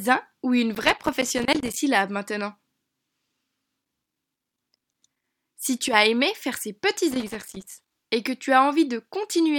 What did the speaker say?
un ou une vraie professionnelle des syllabes maintenant. Si tu as aimé faire ces petits exercices et que tu as envie de continuer